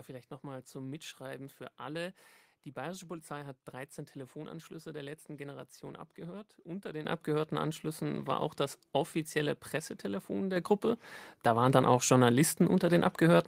vielleicht nochmal zum Mitschreiben für alle. Die bayerische Polizei hat 13 Telefonanschlüsse der letzten Generation abgehört. Unter den abgehörten Anschlüssen war auch das offizielle Pressetelefon der Gruppe. Da waren dann auch Journalisten unter den Abgehörten.